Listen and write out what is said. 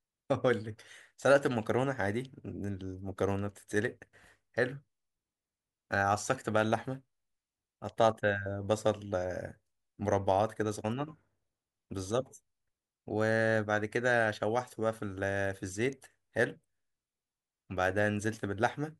اقول لك سلقت المكرونه عادي المكرونه بتتسلق حلو آه، عصقت بقى اللحمه قطعت آه، بصل آه، مربعات كده صغنن بالظبط وبعد كده شوحته بقى في ال- آه، في الزيت حلو وبعدها نزلت باللحمه